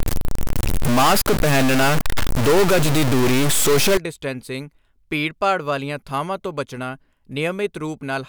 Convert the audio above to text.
mask ਪਹਿਨਣਾ, ਦੋ ਗਜ ਦੀ ਦੂਰੀ ਸੋਸ਼ਲ ਡਿਸਟੈਂਸਿੰਗ, ਭੀੜਭਾੜ ਵਾਲੀਆਂ ਥਾਵਾਂ ਤੋਂ ਬਚਣਾ, ਨਿਯਮਿਤ ਰੂਪ ਨਾਲ